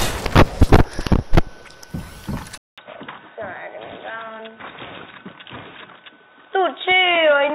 Dude, chill. I